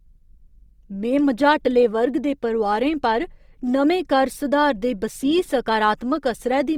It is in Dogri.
में मझाटले वर्ग दे परोआरें पर नमें कर सुधार दे बसीह् सकारात्मक असरै दी